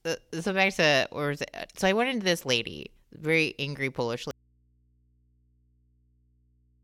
Uh, so back to or was it, so I went into this lady, very angry Polish